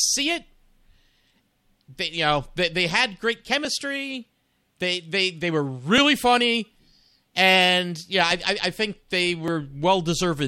see it. They, you know, they, they had great chemistry they they they were really funny, and yeah, I I think they were well deserved